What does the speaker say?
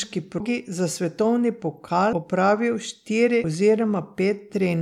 progi za svetovni pokal opravil štiri oziroma pet